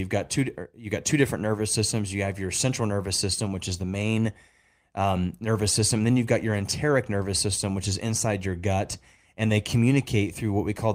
you've got two er, you got two different nervous systems. You have your central nervous system, which is the main um, nervous system. Then you've got your enteric nervous system, which is inside your gut, and they communicate through what we call